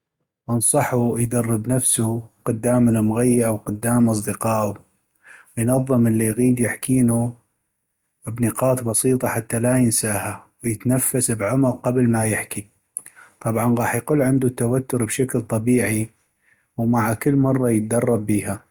انصحو يدرب نفسو قدام المغي أو قدام اصدقائو و ينظم اللي يغيد يحكينو بنقاط بسيطة حتى لا ينساها ويتنفس بعمق قبل ما يحكي طبعا غاح يقل عندو التوتر بشكل طبيعي ومع كل مرة يدرب بيها